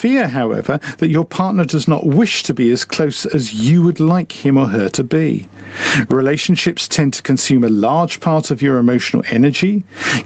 fear, however, that your partner does not wish to be as close as you would like him or her to be. Relationships tend to consume a large part of your emotional energy.